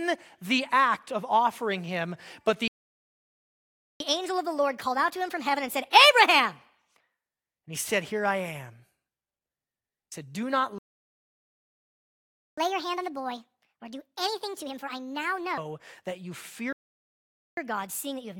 the act of offering him, but the angel of the Lord called out to him from heaven and said, Abraham! And he said, Here I am. He said, Do not lay your hand on the boy or do anything to him, for I now know that you fear God, seeing that you have